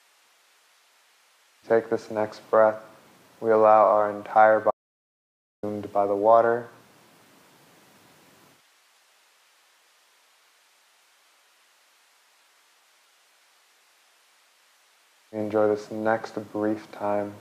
Take this next breath, we allow our entire body consumed by the water. We enjoy this next brief time